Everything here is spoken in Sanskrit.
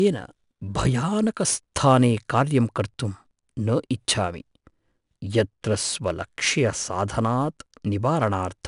भयानकस्थाने कार्यं कर्तुं न इच्छामि, यत्र स्वलक्ष्यसाधनात् निवारणार्थं